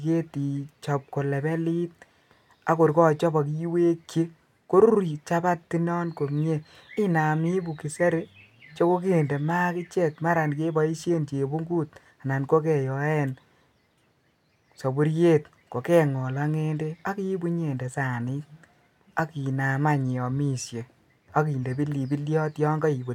ichop kolepelit ak kor kochopok iwekyi korur chapati inon komnye inam ibuu kiseri chekokende maa akichek maran keboishen chebungut anan ko keyoen soburiet ko keng'ol ak ng'endek ak ibuu inyende sanit ak inaam any iomishe ak indee pilipiliot yon koibut